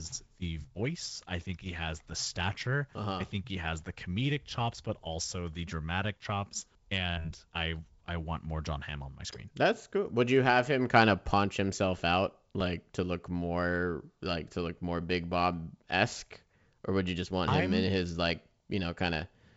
the voice. I think he has the stature. Uh-huh. I think he has the comedic chops, but also the dramatic chops. And I I want more John Hamm on my screen. That's cool. Would you have him kind of punch himself out, like to look more like to look more Big Bob esque, or would you just want him I'm, in his like you know kind of